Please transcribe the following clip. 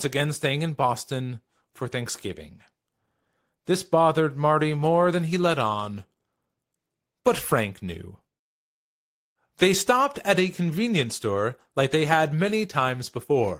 again staying in Boston for Thanksgiving. This bothered Marty more than he let on, but Frank knew. They stopped at a convenience store like they had many times before.